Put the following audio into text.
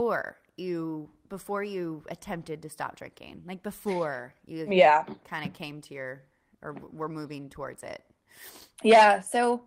you before you attempted to stop drinking? Like before you yeah. kind of came to your or were moving towards it. Yeah. So